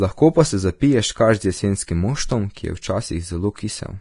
Lahko pa se zapiješ kar z jesenskim moštom, ki je včasih zelo kisel.